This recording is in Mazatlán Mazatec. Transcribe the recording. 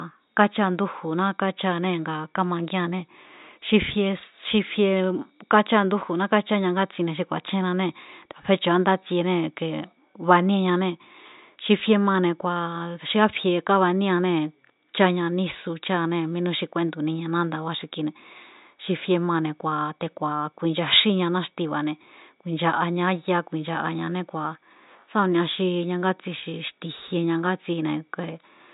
kácháa ndúju̱ná kácháanée̱ nga kámangíané xi fie xi fie kácháa ndúju̱ná kácháña ngátsine̱ xi ku̱a̱chjénnanée̱ fécha̱á ndátsienée̱ kee, baníéñanée̱ xi fiemane̱ kua̱ xi káfie kábaníéanée̱ cháña nísu cháanée̱ mínú xi kúéndu̱nia nándabá xi kuine̱ xi fie mane̱ kua̱ te̱ku̱a̱ ku̱i̱nchaxíña náxtiba̱ne̱, ku̱i̱nchaañá yá ku̱i̱nchaañané kua̱ sá ku̱nia xi ñangátsi xi xti̱jie ñangátsine̱ ke